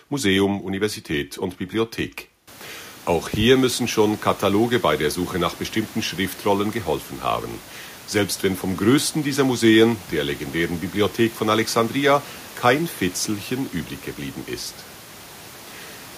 Museum, Universität und Bibliothek. Auch hier müssen schon Kataloge bei der Suche nach bestimmten Schriftrollen geholfen haben. Selbst wenn vom größten dieser Museen, der legendären Bibliothek von Alexandria, kein Fitzelchen übrig geblieben ist.